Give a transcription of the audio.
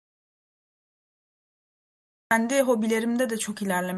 kendi hobilerimde de çok ilerlemek